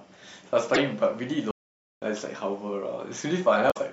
I was flying but really like it's hover around it's really fun then like